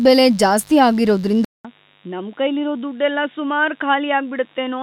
ಬೆಲೆ ಜಾಸ್ತಿ ಆಗಿರೋದ್ರಿಂದ ನಮ್ಕೈಲಿರೋ ದುಡ್ಡೆಲ್ಲ ಸುಮಾರ್ ಖಾಲಿಯಾಗ್ಬಿಡತ್ತೇನೋ